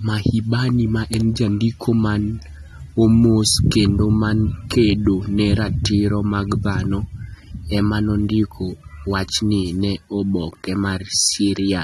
Mahbani, ma en jandiko man Homs kendo ma kedo ne ratiro mag dhano, ema nondiko wachni ne oboke mar Syria